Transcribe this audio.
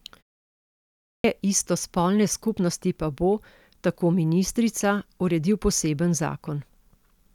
istospolne skupnosti pa bo, tako ministrica, uredil poseben zakon.